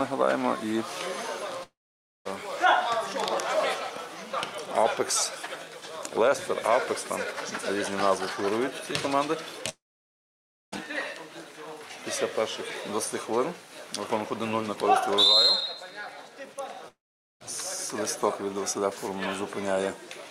нагадаємо, і Апекс, Лестер, Апекс, там різні назви фігурують цієї команди. Після перших 20 хвилин рахунок 1-0 на користь врожаю листок від себе форму зупиняє